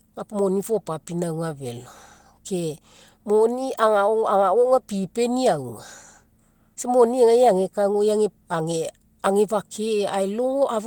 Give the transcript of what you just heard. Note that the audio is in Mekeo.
ga puo moni fopapinauga felo, ke moni agao auga pipenii auga, isa moni egai ageka agefake, aelogo ma afu